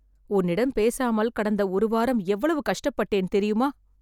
உன்னிடம் பேசாமல், கடந்த ஒரு வாரம் எவ்வளவு கஷ்டப்பட்டேன் தெரியுமா..